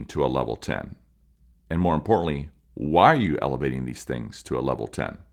to a level 10? And more importantly, why are you elevating these things to a level 10?